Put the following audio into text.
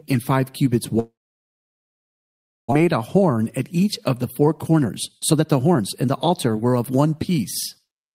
and five cubits made a horn at each of the four corners, so that the horns and the altar were of one piece.